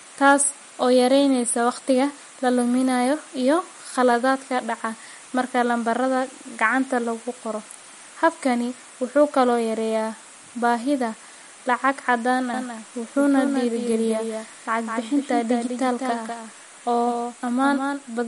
taas oo yareyneysa waqtiga la luminayo iyo khaladaadka dhaca marka lambarada gacanta lagu qoro. Habkani wuxuu kaloo yareeyaa baahida lacag caddaan ah, wuxuuna dhiirrigeliyaa lacag-bixinta dijitaalka ah oo ammaan